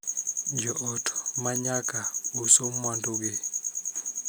Jo ot ma nyaka uso mwandugi